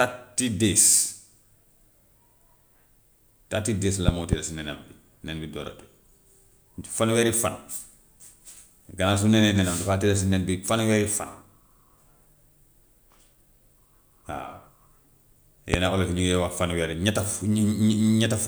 thirty days, thirty days la moo tëdd si nenam bi, nen bi door a toj. Fanweeri fan ganaar su nenee nenam dafaa tëdd si nen bi fanweeri fan waaw. Yenna olof yi ñu ngi wax fanweer ñetta fu- ñe-ñe- ñetta